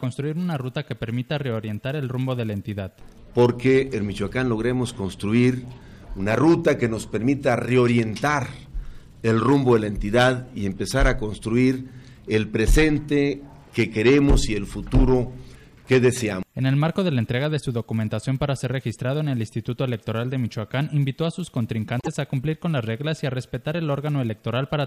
construir una ruta que permita reorientar el rumbo de la entidad porque en Michoacán logremos construir una ruta que nos permita reorientar el rumbo de la entidad y empezar a construir el presente que queremos y el futuro que deseamos. En el marco de la entrega de su documentación para ser registrado en el Instituto Electoral de Michoacán, invitó a sus contrincantes a cumplir con las reglas y a respetar el órgano electoral para